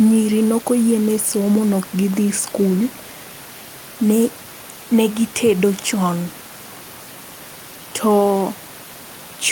nyiri ne ok oyienigi somo ne ok dhi sikul, ne gitedo chon. To